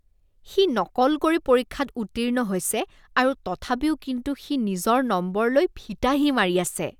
সি নকল কৰি পৰীক্ষাত উত্তীৰ্ণ হৈছে আৰু তথাপিও কিন্তু সি নিজৰ নম্বৰলৈ ফিতাহি মাৰি আছে।